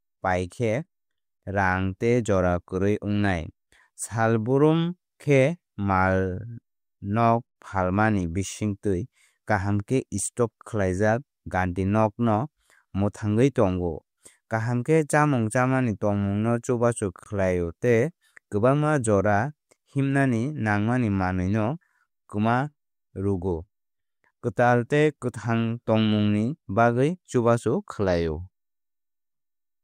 paikhe rang tei jora kwrwi wngnai. Salborom khe malnok phalmani bisingtwi kaham khe stock khlaijak gantinok no mwthangwi tongo. Kaham khe chámung chámani tongmung no chubachu khlaio tei kwbangma jora himnani nangmani manwi no kwma rwgo. Kwtal tei kwthang tongmungni bagwi chubachu khlaio.